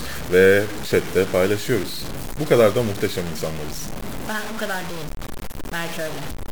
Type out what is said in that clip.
ve chatte paylaşıyoruz. Bu kadar da muhteşem insanlarız. Ben o kadar değilim. Belki öyle.